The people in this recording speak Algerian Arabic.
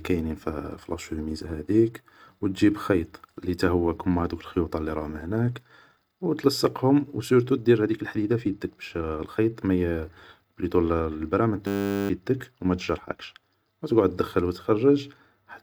كاينين في لاشوميز هاديك, و تجيب خيط تا هو كيما لخيوطا لي راهم هناك, و تلسقهم و سيرتو دير هديك لحديدة في يدك باش الخيط بليتو الرة ماتوشيلكش يدك و ما تجرحكش و تقعد دخل و تخرج حتى